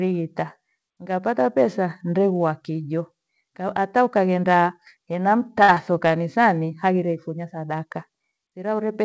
ndekurighita ngapata pesa ndeghua kijo. Hata ukaghenda enamtatho kanisani hagire ifunya sadaka, mira ule